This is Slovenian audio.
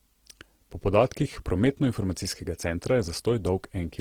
Po podatkih prometnoinformacijskega centra je zastoj dolg en